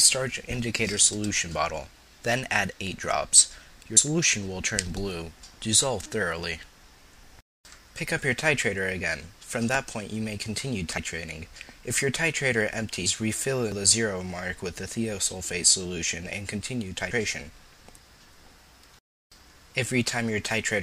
starch indicator solution bottle, then add 8 drops. Your solution will turn blue. Dissolve thoroughly. Pick up your titrator again. From that point you may continue titrating. If your titrator empties, refill the zero mark with the thiosulfate solution and continue titration. Every time your titrator